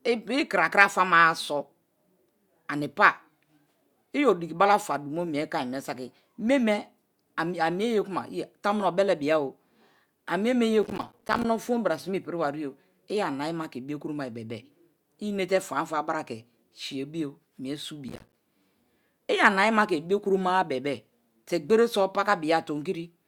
ikrakraa famara so̱ ani̱pa iyodi̱balaka dumo mie kin mi̱e saki̱ meme̱ ami̱e̱ye kuma tamu̱no̱ oble̱le̱bia-o, amie̱me ye̱ku̱ma tamuno fom ba̱ra̱ sime̱ ipirwario, iyanayima ke̱ biokromari be̱be̱e̱ i̱ inete̱ fian fian ba̱ra̱ me̱ siye̱ bio mie̱ su biya. Iyanayima ke̱ biokromara be̱be̱ te̱ gbere so̱pakabia tomikiri,